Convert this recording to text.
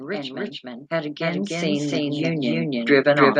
and Richmond had again seen the Union driven off.